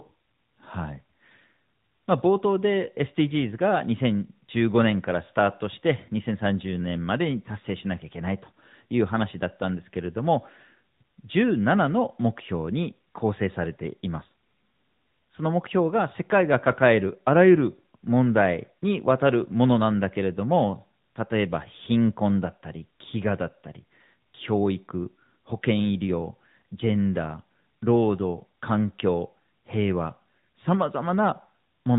う。はいまあ、冒頭で SDGs が2015年からスタートして2030年までに達成しなきゃいけないという話だったんですけれども17の目標に構成されていますその目標が世界が抱えるあらゆる問題にわたるものなんだけれども例えば貧困だったり飢餓だったり教育保険医療、ジェンダー、労働、環境、平和、さまざまなも